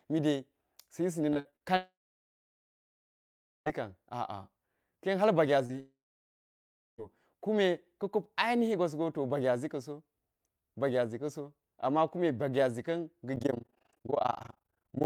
mide sa yisni na̱ ka̱nti ka̱m a'a ka̱ren har ba̱ gyazi to kume ka̱ kob ainihi gwa̱sgo ba̱ gyazi ka̱so ba̱ gyazi ka̱so amma kune ba̱ gyazi ka̱n ga̱ gemgo a'a, mo